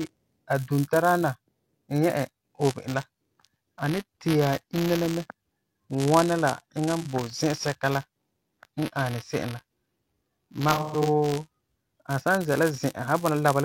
a dun-tadaana nyɛ obe e la, a ni tee a inya la mɛ, wɔna la eŋa n boi zɛsɛka la ani se'em la, magesɛ wuu a san bɔna la zi'an, a san bɔna, laba la